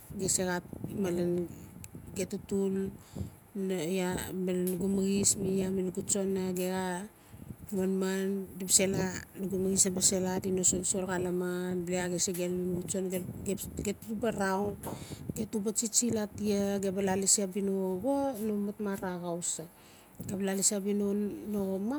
gem se xa malen getutul na iaa mma nugumaxis iaa mi nugu maxis ia nugu maxis naba se la adi no solsol xalame di bale axesi gelu bugu tsona getu ba naon getu ba tsitsi atia gem ba la lasi abia no mat mara axau so gem ba la lasi no